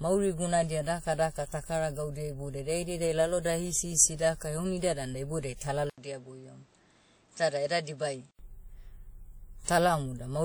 mauri gunadia dakadaka ta kara gaudia iboudiai daidediai laloda hisihisi daka heunidia dan da iboudiai ta lalodia boiom. Tada eda dibai, talaomu da mauri